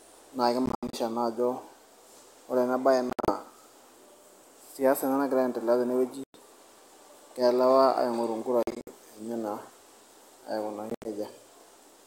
na kimaanisha na ajo keesa ena nagira aiendelea tenewueji. Egira lewa aing'oru inkurai. Aikunaki nejia.